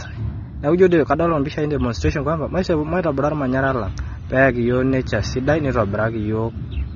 naaku ijo dei kadol empishai e demostrations kake maitobira ilmanyara lang peakii yook nature sidai neitobiraki yook